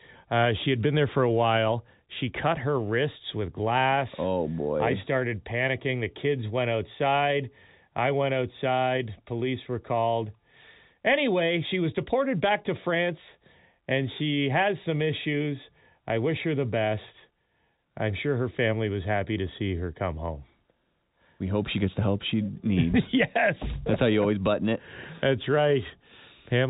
Uh, she had been there for a while. She cut her wrists with glass. Oh boy! I started panicking. The kids went outside. I went outside. Police were called. Anyway, she was deported back to France, and she has some issues. I wish her the best. I'm sure her family was happy to see her come home. We hope she gets the help she needs. yes. That's how you always button it. That's right. Pamela